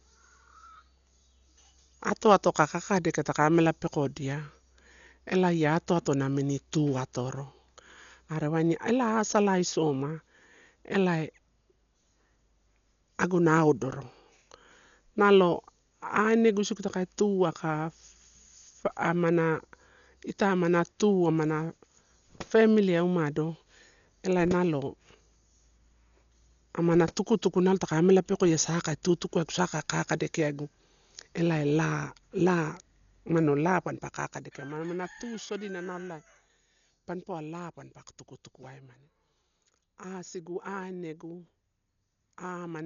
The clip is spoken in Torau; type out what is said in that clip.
atoato aka kakadeke taka amela pekodia, elai ato ato na mini tu atoro. Are waini ela asalai soma ela e aguna aodoro. Nalo ainegu isigu aka fa, amana, ita amana tu, amana famili ai umado elae nalo amana tukutuku nalo takae amela pekoia sakai tutukua egu, sa ka kakadekia egu ela lala umano la pampa kakadekia, amana tu sodina nalo ela pampaua la pampa tukutuku a emani, asigu, anegu, aamani